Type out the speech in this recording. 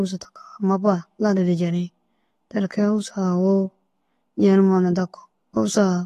amma ba galiru jeni tikee humusa au jenimoo humusa